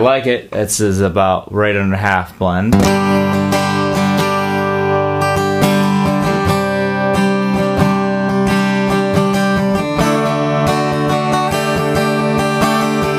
like it. This is about right under half blend.